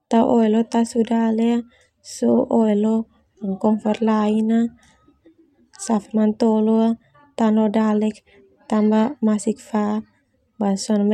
Tao oe lo tasu dale safe mantolo tao leo oe dale tao masik fa basa sona